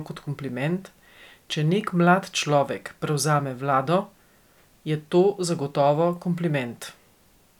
kot kompliment: "Če nek mlad človek prevzame vlado, je to zagotovo kompliment.